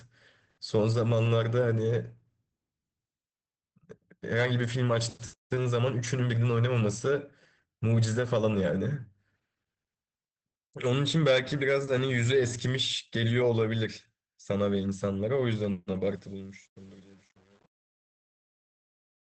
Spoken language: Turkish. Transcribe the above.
son zamanlarda hani herhangi bir film açtığın zaman üçünün birden oynamaması mucize falan yani. Onun için belki biraz hani yüzü eskimiş geliyor olabilir sana ve insanlara. O yüzden abartı bulmuşsundur diye düşünüyorum. Yoksa